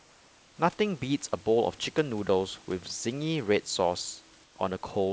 nothing beats A bowl of Chicken Noodles with Zingy Red Sauce on A cold